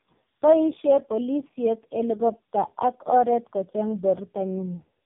Boisie polisiek helikopta ak oret kocheng' bortanyi .